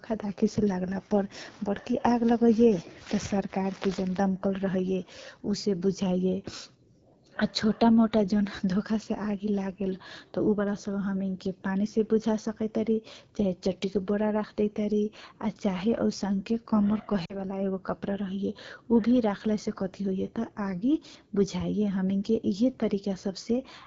धोखा धाखी से लाग्ला पर बर्की आग लगाइए सरकारके जन दमकल रहिए बुझाइए। छोटा मोटा धोखा से आगी लागेल को वाला सब हमिङके पानी से बुझारी चाहे चट्टीके बोरा से राखे के परी चाहे असंख्य कमर कहेवाला एगो काप्रा रहगे उभी से राख्ला से कथ्री होइ त आगी बुझाई तरिका सबसे